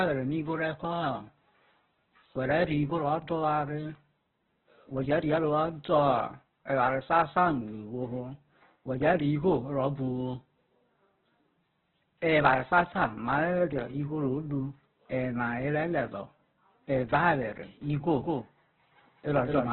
no igho re ko no whe re reye ro de oware sasa no whe who ho eware sasa ma re ro igho ro lu oye na oye re le lie evawere igho oro jo omai